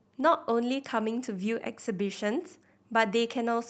not only coming to view exhibitions but they can also